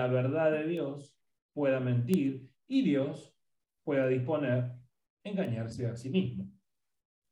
verdad de Dios pueda mentir y Dios pueda disponer engañarse a sí mismo.